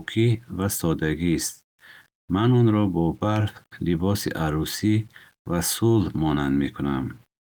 покӣ ва соддагист. Ман онро бо барф, либоси арӯсӣ ва сулҳ монанд мекунам.